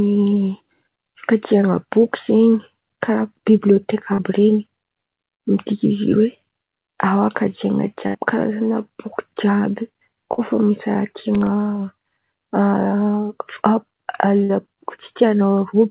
Ny fikajian̈a boky zen̈y karàha bibliôteky àby ren̈y midika izy in̈y io oe afaka ikajian̈a jiàby karazan̈a boky jiàby kô fa misy raha tian̈a afa- kô tsy tian̈ao robaka